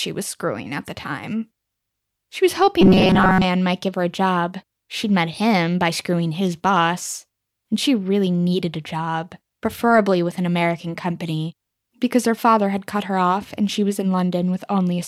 she was screwing at the time. She was hoping the A&R man might give her a job. She'd met him by screwing his boss, and she really needed a job, preferably with an American company, because her father had cut her off and she was in London with only a